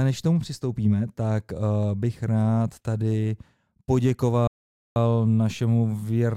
než k tomu přistoupíme, tak bych rád tady poděkoval našemu věrnému